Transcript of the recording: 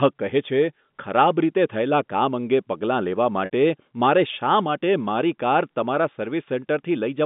કહે છે, ખરાબ રીતે થયેલા કામ અંગે પગલાં લેવા માટે મારે શા માટે મારી કાર તમારા સર્વિસ સેન્ટરથી લઈ